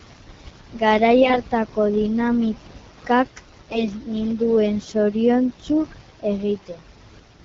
Garai hartako dinamikak ez ninduen zoriontsu egiten.